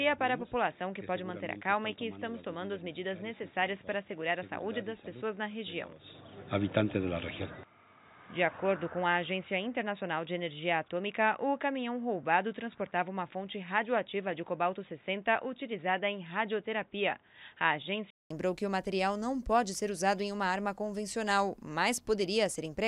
para a população que pode manter a calma e que estamos tomando as medidas necessárias para assegurar a saúde das pessoas na região. Habitantes da região. De acordo com a Agência Internacional de Energia Atômica, o caminhão roubado transportava uma fonte radioativa de cobalto-60 utilizada em radioterapia. A agência lembrou que o material não pode ser usado em uma arma convencional, mas poderia ser